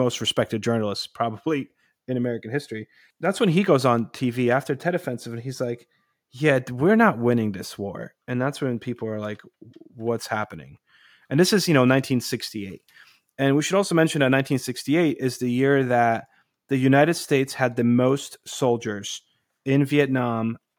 most respected journalist probably in American history. That's when he goes on TV after Tet Offensive and he's like, yeah, we're not winning this war. And that's when people are like, what's happening? And this is, you know, 1968. And we should also mention that 1968 is the year that the United States had the most soldiers in Vietnam